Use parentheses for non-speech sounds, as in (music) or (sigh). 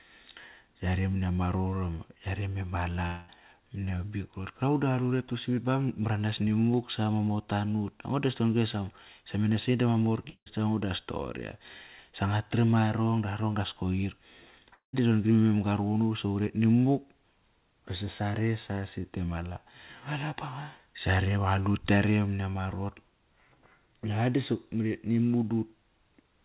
Yare mania ma rot (hesitation) yare ma Mala mania ma bik rot. Kravuk da qalelut ete usavit ba ba ut maranas nimuk sama mota nut. Aingo das toqon-gri (unintelligible) same Nasain dama morki aingo das toqori as sa ngua tram arong, darong das koir. Ada rhoqon-gri ma mem ga ruqunnut sa uret nimuk sasre sa sete Mala. Malabanga. Sare va qalut ktia re mania ma rot. A dasa (unintelligible)